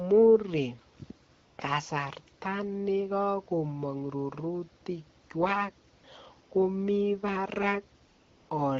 angomure kasarta nekokomong rurutikwak komii barak